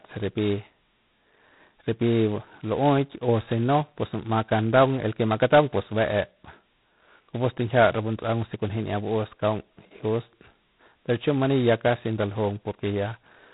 se ripi ripi lu'ueik o si no ma kandaung el ke makataung pus ba'ep kupu stinjia rapu ndatsꞌaung se kunjia'ia baus kaung ius per chiu mani ya kasi ndaljung porke ya